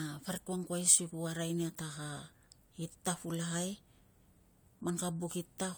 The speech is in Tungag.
na parik ka angkuai si ku arai nia ta ka ita pulakai. Man ka buk ita